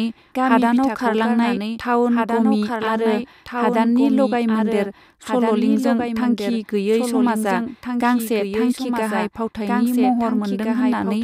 गामि बिथाखौ गारनानै हादानाव खारलांनाय थाउन गमि आरो हादाननि लगाय मोन्देर सललिंजों थांखि गैये समाजआ गांसे थांखि गाहाइ